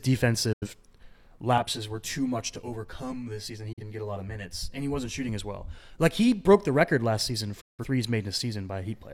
defensive lapses were too much to overcome this season. He didn't get a lot of minutes, and he wasn't shooting as well. Like he broke the record last season for threes made in a season by a Heat player.